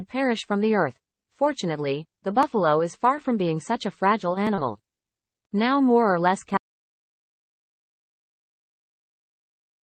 perish from the earth. Fortunately, the buffalo is far from being such a fragile animal. Now more or less captive,